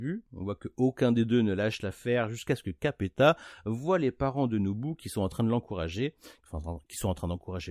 début. On voit que aucun des deux ne lâche l'affaire jusqu'à ce que Capeta voit les parents de Nobu qui sont en train de l'encourager, qui sont en train d'encourager